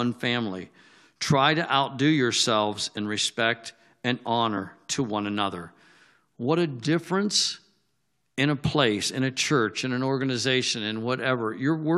family. Try to outdo yourselves in respect and honor to one another. What a difference in a place, in a church, in an organization, in whatever, your